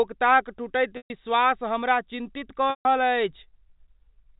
उपभोक्ताक टूटैत विश्वास हमरा चिन्तित कऽ रहल अछि।